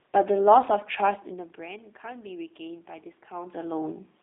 but the loss of trust in the brand can't be regained by discounts alone